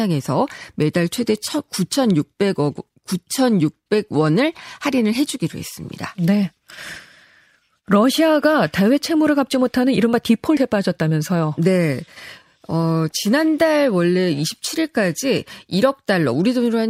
상향해서 매달 최대 9,600억 9,600원을 할인을 해주기로 했습니다. 네. 러시아가 대외 채무를 갚지 못하는 이른바 디폴트에 빠졌다면서요. 네. 어, 지난달 원래 27일까지 1억 달러, 우리 돈으로 한